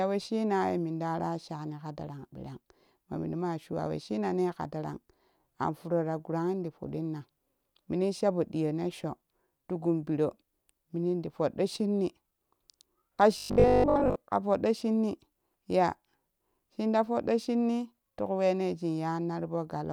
ya we shina ye mintara shani ka darang birang ma minma shuwa weshina ne ka darang anfierrota gurantin ti furrinna minin shapo diyo nessho ti gun biro minin ti podɗo shunni ka chibo yere wa ru ka podɗo shinyi ya shinta pod do shinyi tiku wene shin yanna tipo galo